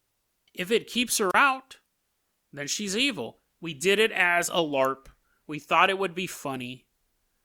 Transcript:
If it keeps her out, then she's evil. We did it as a LARP. We thought it would be funny